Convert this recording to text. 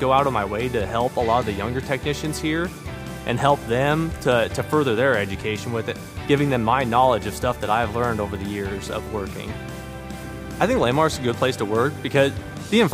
go out of my way to help a lot of the younger technicians here and help them to, to further their education with it, giving them my knowledge of stuff that I've learned over the years of working. I think Landmark's a good place to work because the